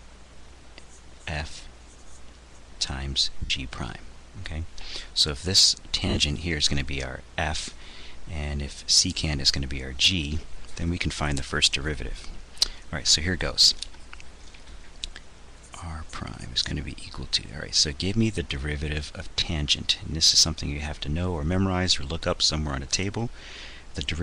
f times g prime, okay? So if this tangent here is going to be our f, and if secant is going to be our g, then we can find the first derivative. Alright, so here goes r prime is going to be equal to. All right, so give me the derivative of tangent. And this is something you have to know or memorize or look up somewhere on a table. The